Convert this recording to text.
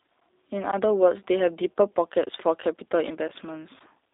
in other words they have deeper pockets for capital investments